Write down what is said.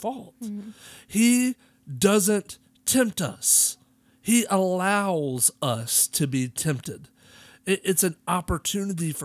fault mm-hmm. he doesn't tempt us he allows us to be tempted. It's an opportunity for